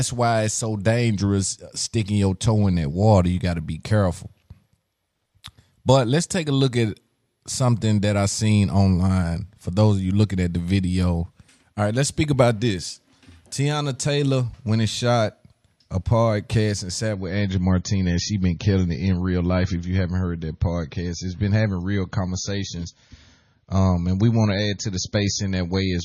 why it's so dangerous uh, sticking your toe in that water. You got to be careful. But let's take a look at something that I seen online for those of you looking at the video. All right, let's speak about this. Teonna Taylor went and shot a podcast and sat with Andrew Martinez. She been killing it in real life. If you haven't heard that podcast, it's been having real conversations. Um, and we want to add to the space in that way as